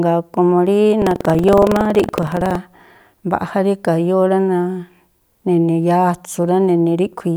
a̱nga̱a̱ komo rí na̱ka̱yóó má ríꞌkhui̱ ja rá mbaꞌja rí e̱ka̱yóó rá, ne̱ni̱ yatsu̱ rá, ne̱ni̱ ríꞌkhui̱